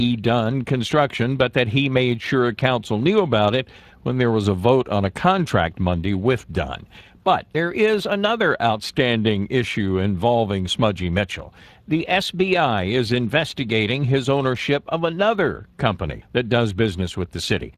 Dunn Construction, but that he made sure council knew about it when there was a vote on a contract Monday with Dunn. But there is another outstanding issue involving Smudgy Mitchell. The SBI is investigating his ownership of another company that does business with the city.